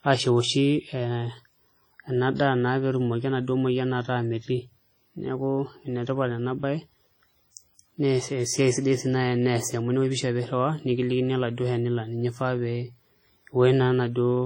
arashu enoshi ena daa naa pee etumoki enaduo muoyian ataa metii neeku enetipat ena baye naa esiai sidai naa naai teneesi amu eniosh pisha pee irriwaa naa kilikini ilo shani laa ninye ifaa pee iosh naaduo